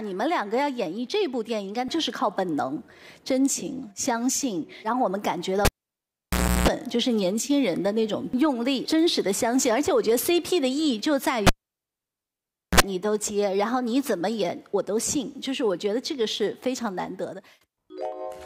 你们两个要演绎这部电影，应该就是靠本能、真情、相信，然后我们感觉到分，就是年轻人的那种用力、真实的相信，而且我觉得 CP 的意义就在你都接，然后你怎么演我都信，就是我觉得这个是非常难得的。